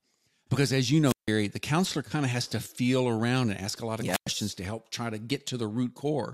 Because as you know, Garry, the counselor kind of has to feel around and ask a lot of yes. questions to help try to get to the root core.